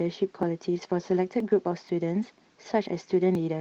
leadership qualities for selected groups of students such as student leaders